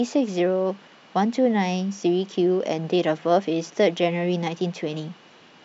six zero one two nine three Q and date of birth is third January nineteen twenty